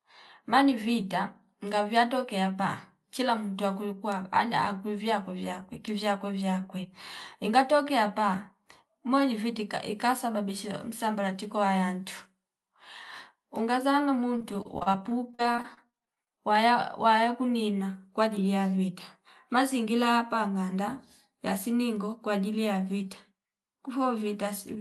mani vita ngavi yatokea pa chila mutu yakuyu kwa ani akuyu ivya kuvyakwe kuvyakwe vyakwe inga tokea paa moni viti ikasababisha msambalatiko wayantu ungazana muntu wapuka waya wayakunina kwa ajili yanyu wita mazingila yapa nganda yasiningo kwa ajili ya vita kuvo vita asi